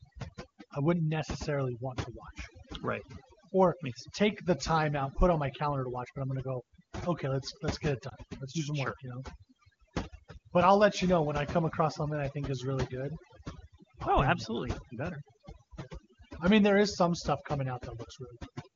I wouldn't necessarily want to watch. Right. Or take the time out, put on my calendar to watch, but I'm going to go, okay, let's let's get it done. Let's do some sure. work, you know. But I'll let you know when I come across something I think is really good. I'll oh, absolutely. You, you, better. Yeah. I mean, there is some stuff coming out that looks really good.